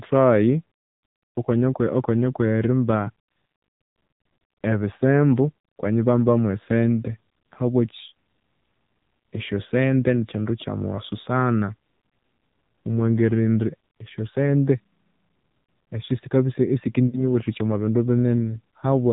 Okwamabuthwayi, okwanyakwa okwanyakwerimba ebisembo kwanya ibambamu esyasente, habwakyi? Esyasente nikyindu ekyomughasu sana omwangeri indi esyasente esyu sikendibya isikendinyiwathikya omwabindu binene, habwa